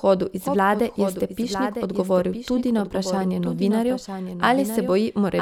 Ob odhodu iz vlade je Stepišnik odgovoril tudi na vprašanje novinarjev,